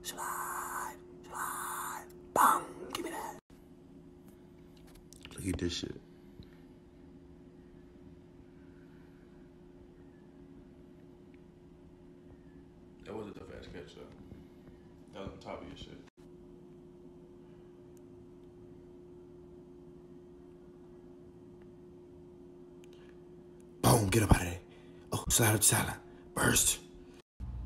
Slide. Slide. Bang. Give me that. Look at this shit. That wasn't the fast catch, though. That was the top of your shit. Boom, get up out of there. Oh, slide up, silent. Burst.